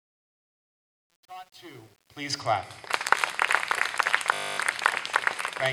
you. If you taught two, please clap. Thank